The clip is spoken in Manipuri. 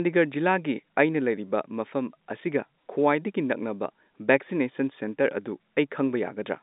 ꯆꯥꯟꯗꯤꯒꯔ ꯖꯤꯂꯥꯒꯤ ꯑꯩꯅ ꯂꯩꯔꯤꯕ ꯃꯐꯝ ꯑꯁꯤꯒ ꯈ꯭ꯋꯥꯏꯗꯒꯤ ꯅꯛꯅꯕ ꯚꯦꯛꯁꯤꯅꯦꯁꯟ ꯁꯦꯟꯇꯔ ꯑꯗꯨ ꯑꯩ ꯈꯪꯕ ꯌꯥꯒꯗ꯭ꯔꯥ